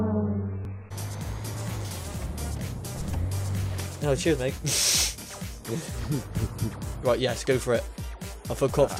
No, cheers, mate. right, yes, go for it i feel confident.